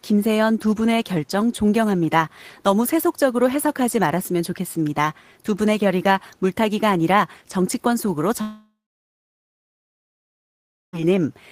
김세연 두 분의 결정 존경합니다. 너무 세속적으로 해석하지 말았으면 좋겠습니다. 두 분의 결의가 물타기가 아니라 정치권 속으로 9191님,